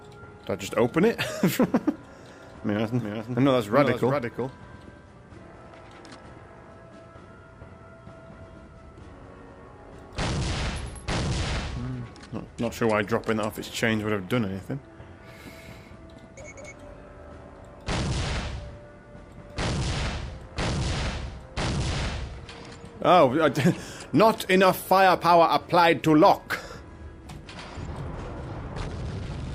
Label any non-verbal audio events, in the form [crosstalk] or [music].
Do I just open it? [laughs] I mean, I know that's radical. Hmm, not, sure why dropping that off its change would have done anything. Oh, [laughs] not enough firepower applied to lock.